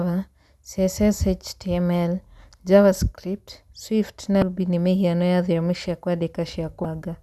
CSS/HTML, Javascript, Swift, na Ruby nĩ mĩhiano ya thiomi cia kwandĩka cia kũbanga